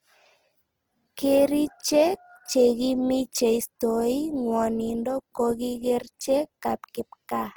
Kericheek che kimii cheistoi ngwanindo koki kerchek ab kipkaa